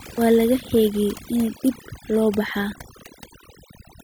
Waa la hakiyay in dibadda loo baxo